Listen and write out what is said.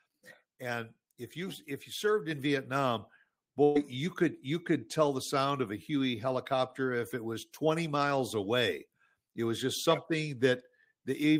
And if you if you served in Vietnam, boy, you could you could tell the sound of a Huey helicopter if it was 20 miles away. It was just something that even